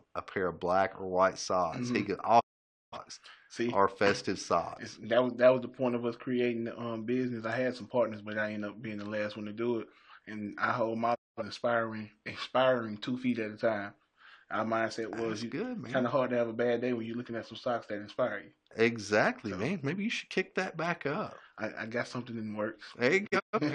a pair of black or white socks. Mm-hmm. He goes, all socks See our festive socks. That was that was the point of us creating the um, business. I had some partners, but I ended up being the last one to do it. And our whole motto inspiring, inspiring two feet at a time. Our mindset was you, good, man. Kind of hard to have a bad day when you're looking at some socks that inspire you. Exactly, so, man. Maybe you should kick that back up. I, I, got something in works. There you go. There